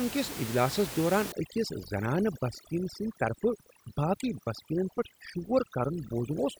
کس اجلاسس دوران أکس زنانہٕ بسکینن سٕندۍ طرفہٕ باقی بسکینن پیٹھ شور کرُن بوزن اوس